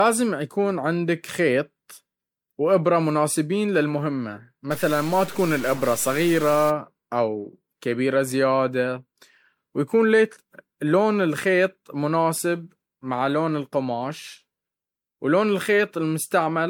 لازم يكون عندك خيط و ابرة مناسبين للمهمة مثلا ما تكون الابرة صغيرة زيادة او كبيرة, ويكون لون الخيط مناسب معى لون القماش ولون الخيط اللمستعمل